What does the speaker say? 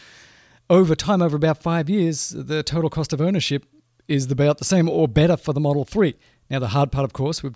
over time over about 5 years the total cost of ownership is about the same or better for the model 3 now, the hard part, of course, we've